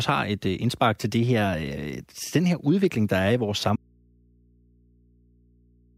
også har et øh, indspark til det her, øh, den her udvikling, der er i vores samfund